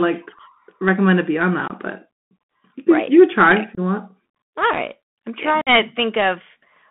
like recommend it beyond that, but you could, right. you could try if you want. All right. I'm trying yeah. to think of